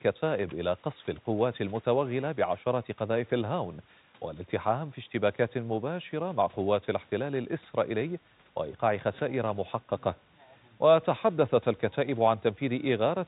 الكتائب إلى قصف القوات المتوغلة بعشرة قذائف الهاون والالتحام في اشتباكات مباشرة مع قوات الاحتلال الإسرائيلي وإيقاع خسائر محققة وتحدثت الكتائب عن تنفيذ إغارة